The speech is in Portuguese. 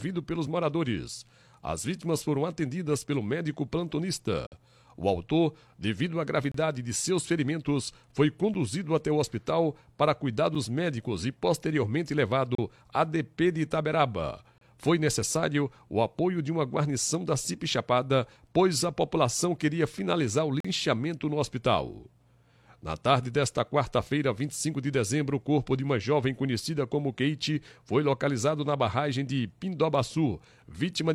pelos moradores. As vítimas foram atendidas pelo médico plantonista. O autor, devido à gravidade de seus ferimentos, foi conduzido até o hospital para cuidados médicos e posteriormente levado à DP de Itaberaba foi necessário o apoio de uma guarnição da CIP Chapada, pois a população queria finalizar o linchamento no hospital. Na tarde desta quarta-feira, 25 de dezembro, o corpo de uma jovem conhecida como Kate foi localizado na barragem de Pindobaçu, vítima